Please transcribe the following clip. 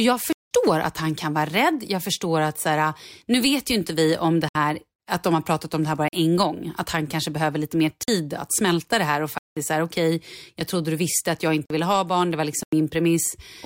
jag förstår att han kan vara rädd. Jag förstår att så här, nu vet ju inte vi om det här att de har pratat om det här bara en gång. Att han kanske behöver lite mer tid att smälta det här och faktiskt säga okej, okay, jag trodde du visste att jag inte ville ha barn, det var liksom min premiss